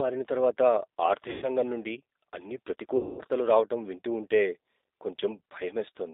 మారిన తరువాత ఆర్థిక రంగం నుండి అన్ని ప్రతికూల వార్తలు రావటం వింటూ ఉంటే కొంచెం భయమేస్తోంది.